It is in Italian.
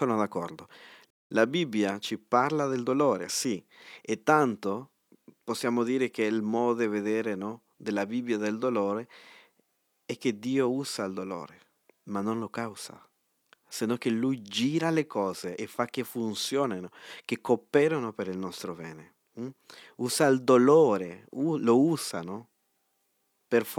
sono d'accordo. La Bibbia ci parla del dolore, sì, e tanto possiamo dire che il modo di vedere no, della Bibbia del dolore è che Dio usa il dolore, ma non lo causa se che Lui gira le cose e fa che funzionino, che cooperano per il nostro bene. Mm? Usa il dolore, lo usano per